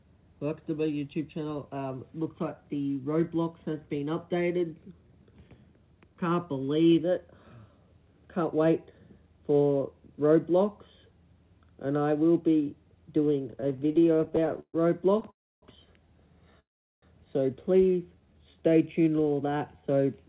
welcome to my YouTube channel. Um, looks like the Roblox has been updated. Can't believe it. Can't wait for Roblox, and I will be doing a video about Roblox. So please stay tuned all that. So